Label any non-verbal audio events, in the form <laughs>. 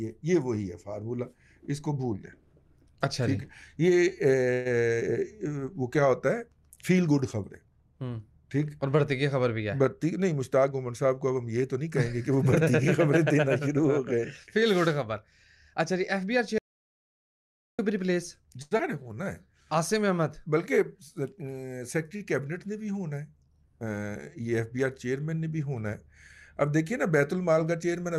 है ये वही है फार्मूला इसको भूल जाए अच्छा ठीक ये ए, वो क्या होता है फील गुड खबरें हम्म। ठीक और भर्ती की खबर भी है भर्ती नहीं मुश्ताक गुमन साहब को अब हम ये तो नहीं कहेंगे कि वो भर्ती की खबरें देना शुरू हो गए फील <laughs> गुड खबर अच्छा जी F B are to be replace जाहिर होना है आसिम अहमद बल्कि सेक्रेटरी कैबिनेट ने भी होना है ये एफ बी आर चेयरमैन ने भी होना है अब देखिए ना बैतुल माल का चेयरमैन